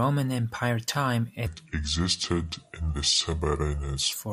Roman Empire time, it existed in the Sabbatinus